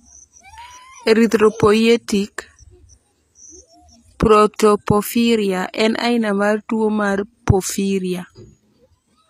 Erythropoietic protoporphyria en aina mar tuwo mar porphyria